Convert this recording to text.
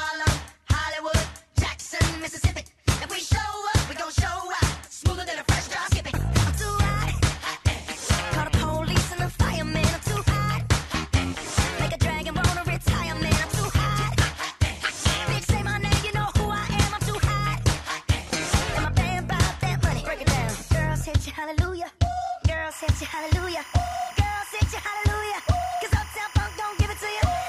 Girl, set your hallelujah. Girl, set your hallelujah. Cause Uptown Funk don't give it to you.